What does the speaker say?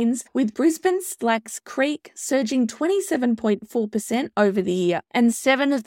gains, with Brisbane Slacks Creek surging 27.4% over the year, and seven of